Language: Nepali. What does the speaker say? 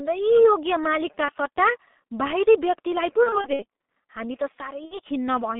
हाम्रै योग्य मालिकका सट्टा बाहिरी व्यक्तिलाई पो रोजे। हामी त साह्रै खिन्न भयौँ।